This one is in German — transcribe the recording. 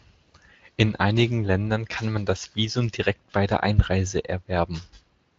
In einigen Ländern kann man das Visum direkt bei der Einreise erwerben.